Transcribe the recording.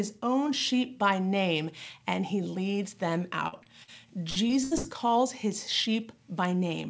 his own sheep by name and he leads them out. Jesus calls his sheep by name.